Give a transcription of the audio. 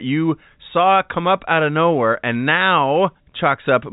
you saw come up out of nowhere and now chalks up